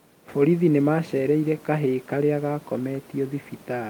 Borithi nĩ macereire kahĩ karia gakometio thibitarĩ